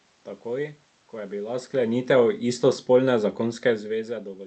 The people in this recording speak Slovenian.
Takoj ko je bila sklenitev istospolne zakonske zveze